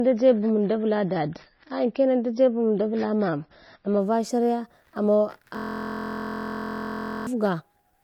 da jebmang davla dad ah ankene da yeb mang davla mam amava sharya amawa gurga